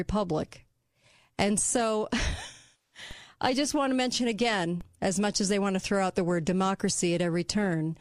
republic. And so I just want to mention again, as much as they want to throw out the word democracy at every turn